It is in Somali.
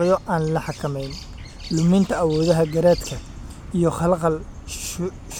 aan la xakamayn, luminta awoodaha garaadka, iyo khalkhal shucuureed.